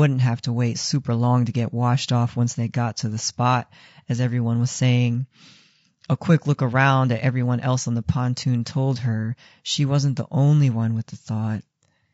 wouldn't have to wait super long to get washed off once they got to the spot, as everyone was saying. A quick look around at everyone else on the pontoon told her she wasn't the only one with the thought.